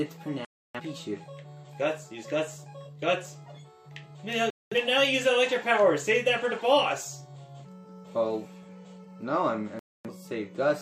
it's pronounced pea shooter. Guts, use guts, guts. No, did not use electric power. Save that for the boss. Well, no, I'm I'm supposed to save Gust.